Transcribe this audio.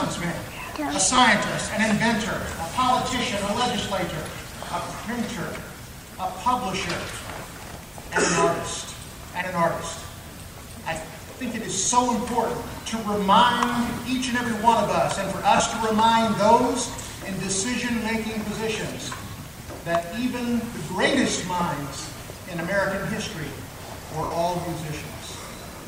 man, a scientist, an inventor, a politician, a legislator, a printer, a publisher, and an artist, and an artist. I think it is so important to remind each and every one of us, and for us to remind those in decision-making positions that even the greatest minds in American history were all musicians.